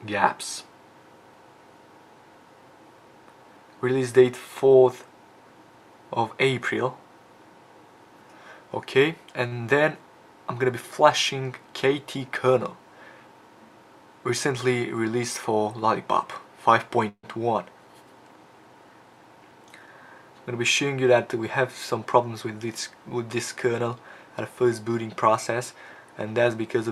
GApps. release date 4th of April okay and then I'm gonna be flashing KT kernel recently released for Lollipop 5.1 I'm gonna be showing you that we have some problems with this with this kernel at first booting process and that's because